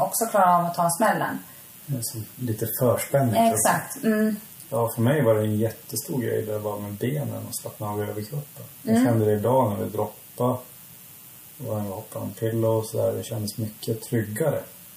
också klara av att ta smällen. lite förspänning. Exakt. Mm. Ja, för mig var det en jättestor grej där det var med benen och slappna av överkroppen. Mm. Jag kände det idag när vi droppade och jag hoppade en pillow och sådär. Det kändes mycket tryggare.